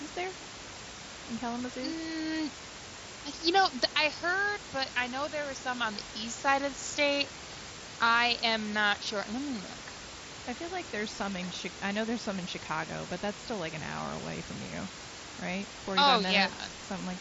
there? in Kalamazoo? Mm, you know, th- I heard, but I know there were some on the east side of the state. I am not sure. Let me look. I feel like there's some in uh, Chi- I know there's some in Chicago, but that's still like an hour away from you, right? Forty-five oh, minutes, yeah. something like